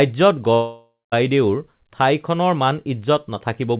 ৰাজ্যত গড় বাইদেউৰ ঠাইখনৰ মান ইজ্জ্বত নাথাকিব